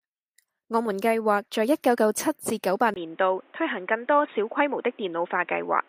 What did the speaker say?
我們計劃在一九九七至九八年度推行更多小規模的電腦化計劃